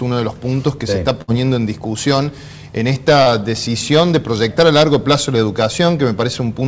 uno de los puntos que se está poniendo en discusión en esta decisión de proyectar a largo plazo la educación, que me parece un